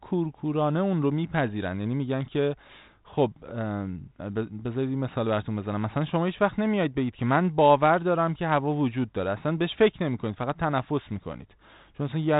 کورکورانه اون رو میپذیرن یعنی میگن که خب بذارید این مثال براتون بزنم مثلا شما هیچ وقت نمیاید بگید که من باور دارم که هوا وجود داره اصلا بهش فکر نمی کنید فقط تنفس میکنید چون اصلا